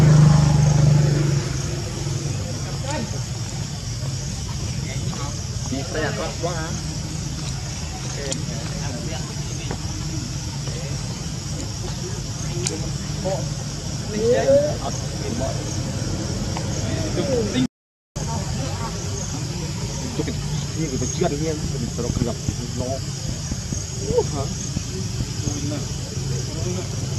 tinh cái như cái chuyện nhiên cái cái đó cái gặp nó hả